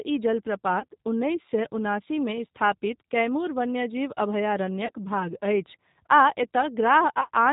ई जलप्रपात उन्नैस सए उनासीमे स्थापित कैमूर वन्यजीव अभयारण्यक भाग अछि आ एतय ग्राह आ